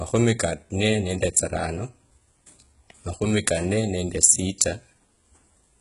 makhumi kane nende tsirano. makhumi kane nende sita.